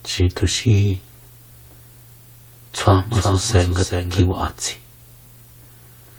xi tuxi tsjua ma sesu nga kjiba'a tsi